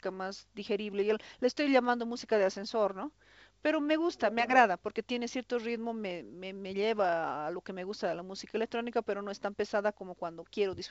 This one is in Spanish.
más digerible. Y el- le estoy llamando música de ascensor, ¿no? Pero me gusta, me agrada, porque tiene cierto ritmo, me, me, me lleva a lo que me gusta de la música electrónica, pero no es tan pesada como cuando quiero